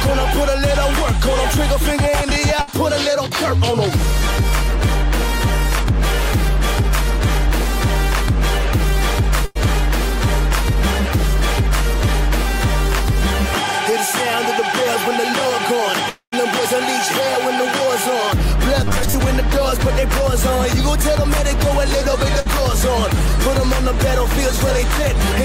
Turn on over. sound the bells when the Lord gone. them boys unleash hell when the war's on. Bloodthirsty when the dogs put their paws on. You gon' tell them that go a little bit of cause on. Put them on the battlefields where they fit. And